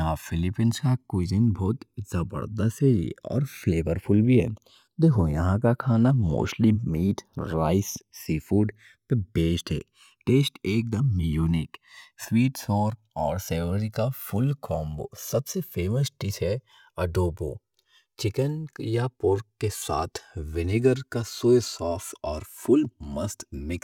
فلیپینس کا کوزین بہت زبردست ہے اور فلیورفُل بھی ہے۔ دیکھو، یہاں کا کھانا موسٹلی میٹ، رائس، سی فوڈ پر بیسٹ ہے، ٹیسٹ ایک دم یونیک، سویٹ، ساور اور سیوری کا فُل کامبو۔ سب سے فیمس ڈِش اَڈوبو ہے، چکن یا پورک کے ساتھ، وینیگر اور سویا سوس کا فُل مست مِکس۔